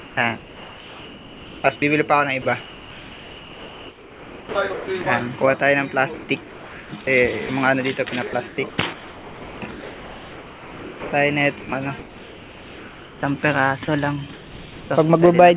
Ayan. Tapos bibili pa ako ng iba. Ayan, kuha tayo ng plastic. Kasi yung mga ano dito, pina-plastic. Kuha tayo na itong ano. Isang peraso lang dito. Pag magbabayad